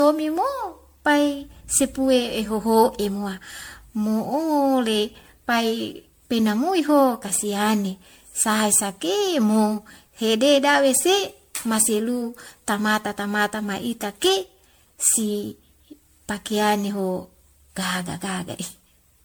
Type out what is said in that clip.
mo pai sepue ehoho'e moa mo'ole pai penamui ho kasihane sai sa ke mo hede dawese masilu tamata tamata ma'ita ke si pakiyane ho gaga gaga eh